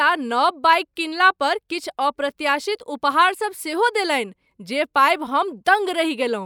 नव बाइक किनलापर किछु अप्रत्याशित उपहार सब सेहो देलनि जे पाबि हम दङ्ग रहि गेलहुँ।